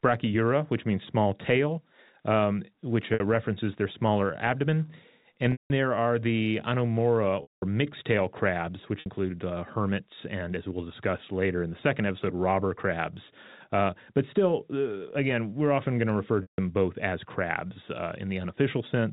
Brachyura, which means small tail um, which uh, references their smaller abdomen. And there are the Anomura mixtail crabs, which include uh, hermits and, as we'll discuss later in the second episode, robber crabs. Uh, but still, uh, again, we're often going to refer to them both as crabs uh, in the unofficial sense.